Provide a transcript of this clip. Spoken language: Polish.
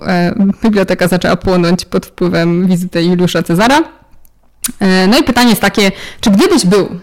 e, biblioteka zaczęła płonąć pod wpływem wizyty Juliusza Cezara. No i pytanie jest takie, czy gdybyś był